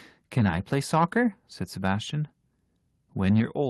Can I play soccer? said Sebastian. When you're